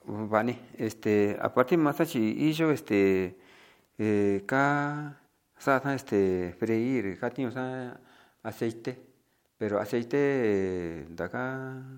unvani este apartir maxa chi yo este he ka'a xanda este freir kation xa'a, texte pero aceite, te ndakan